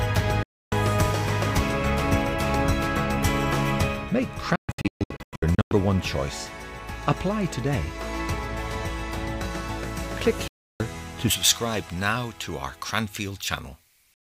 Make Cranfield your number one choice. Apply today. Click here to subscribe now to our Cranfield channel.